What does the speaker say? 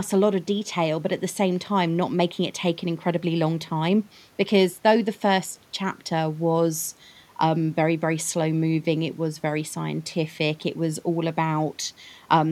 us a lot of detail but at the same time not making it take an incredibly long time because though the first chapter was um, very very slow moving it was very scientific it was all about um,